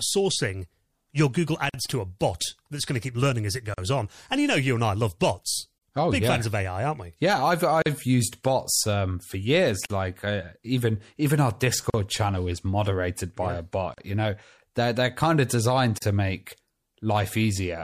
outsourcing your Google ads to a bot that's going to keep learning as it goes on. And you know, you and I love bots. Oh, Big yeah. fans of AI, aren't we? Yeah, I've I've used bots um, for years. Like uh, even even our Discord channel is moderated by yeah. a bot. You know, they're they're kind of designed to make life easier.